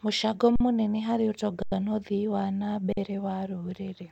mũcango mũnene harĩ ũtonga na ũthii wa na mbere wa rũrĩrĩ.